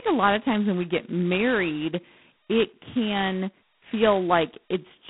a lot of times when we get married, it can feel like it's